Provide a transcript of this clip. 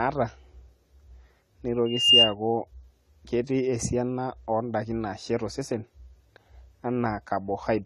naata. Netoki si aku ketii esiana odaiki nashet osesen, enaa carbohydrates.